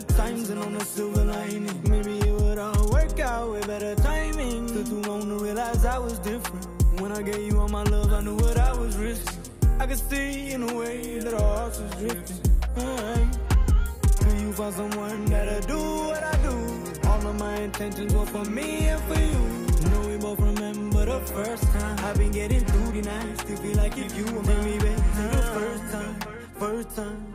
times and on the silver lining. Maybe it would all work out with better timing. Took too long to realize I was different. When I gave you all my love, I knew what I was risking. I could see in a way that our hearts was drifting. Uh-huh for someone that'll do what I do All of my intentions were for me and for you Know we both remember the first time I've been getting through the night Still feel like if you were Take me back to the first time First time